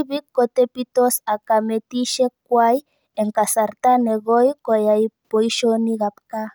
Tipik kotepitos ak kametoshek kwai eng' kasarta nekoi koyae poishonik ab kaa